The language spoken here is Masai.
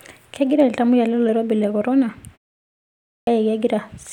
Kegira iltamoyiak lolkirobi le korona kake kegira